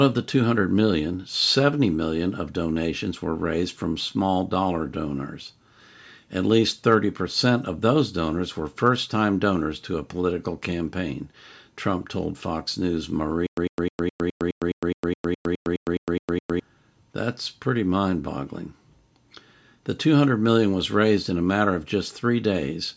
of the 200 million, 70 million of donations were raised from small dollar donors. At least 30% of those donors were first time donors to a political campaign, Trump told Fox News Maria That's pretty mind boggling. The 200 million was raised in a matter of just 3 days,